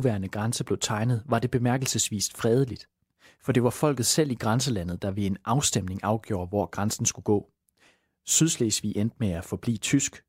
nuværende grænse blev tegnet, var det bemærkelsesvist fredeligt. For det var folket selv i grænselandet, der ved en afstemning afgjorde, hvor grænsen skulle gå. Sydslesvig endte med at forblive tysk,